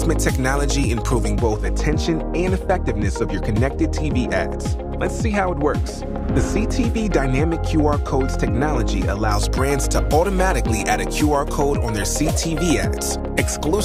technology improving both attention and effectiveness of your connected TV ads. Let's see how it works. The CTV Dynamic QR Codes technology allows brands to automatically add a QR code on their CTV ads, exclusively